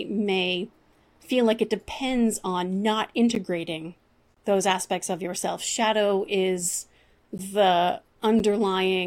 may feel like it depends on not integrating those aspects of yourself. Shadow is the underlying